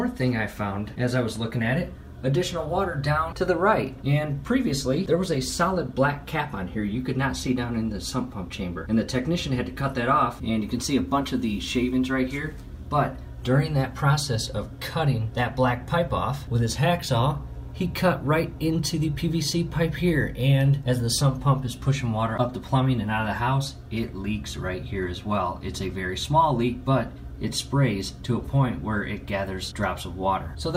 thing I found as I was looking at it additional water down to the right. And previously, there was a solid black cap on here you could not see down in the sump pump chamber. And the technician had to cut that off, and you can see a bunch of the shavings right here. But during that process of cutting that black pipe off with his hacksaw, he cut right into the PVC pipe here and as the sump pump is pushing water up the plumbing and out of the house it leaks right here as well it's a very small leak but it sprays to a point where it gathers drops of water. So